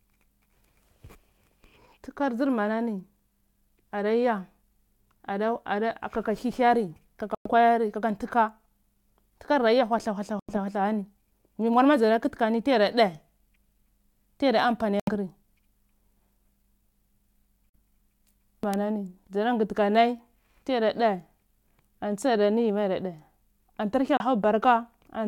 tkar zr manani ada ya adaada kaka hihi ari kaka kwai ari kaka ntka tkar daya hwatha hwatha ahani miyi mwar ma dza da kti ka nai tiya da dae tiya da ampani akri manani dza dan ngti k alai tiyada dae ani tza dani yima yada da antar hyal hau barka ani